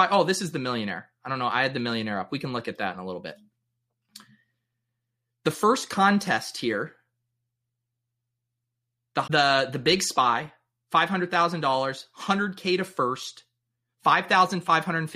Oh, this is the millionaire. I don't know. I had the millionaire up. We can look at that in a little bit. The first contest here the the the big spy, five hundred thousand dollars, hundred k to first, five thousand five hundred